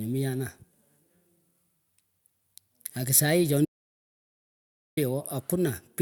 nyoh mih yanah ak sahii chonileh peoh akunah